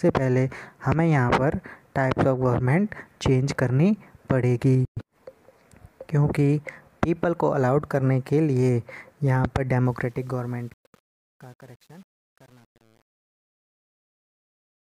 पहले हमें यहाँ पर टाइप्स ऑफ गवर्नमेंट चेंज करनी पड़ेगी क्योंकि पीपल को अलाउड करने के लिए यहाँ पर डेमोक्रेटिक गवर्नमेंट का करेक्शन करना पड़ेगा बी पार्ट है